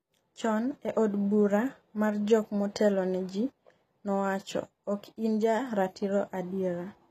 chon,e od bura mar jok motelo ne ji, nowacho'' ok in ja ratiro adiera